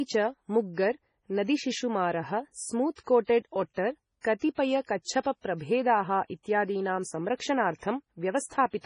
च मुग्गर्, नदीशिशुमारः, स्मूत् कोटेड् ओट्टर्, कतिपय कच्छपप्रभेदाः इत्यादीनां संरक्षणार्थं व्यवस्थापितम्